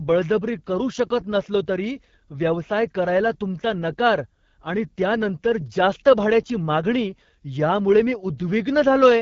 बळजबरी करू शकत नसलो तरी, व्यवसाय करायला तुमचा नकार आणि त्यानंतर जास्त भाड्याची मागणी यामुळे मी उद्विग्न झालोय.